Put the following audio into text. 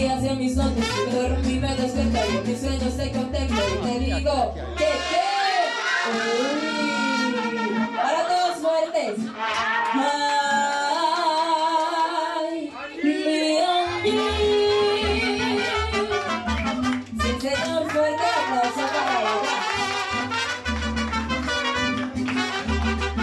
días y en mis noches, si me duermo y me despierto, y en mis sueños se contemplan y te digo, que! qué? Uy. Ahora todos fuertes.